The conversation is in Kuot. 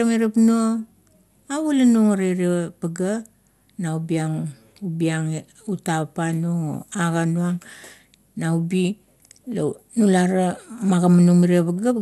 irap nuo avulanung ara erie pagea, na ubi ang, ubi ang i ta papa nung, o aga nung na ubi. La nulara magimanung ga